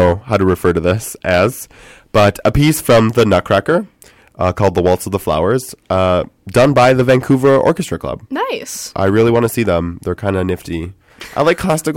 know how to refer to this as, but a piece from the Nutcracker. Uh, called the Waltz of the Flowers, uh, done by the Vancouver Orchestra Club. Nice. I really want to see them. They're kind of nifty. I like classical